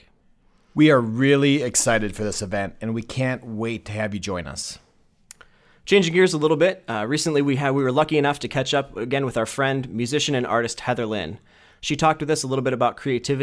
We are really excited for this event, and we can't wait to have you join us. Changing gears a little bit, uh, recently we had we were lucky enough to catch up again with our friend, musician and artist Heather Lynn. She talked with us a little bit about creativity,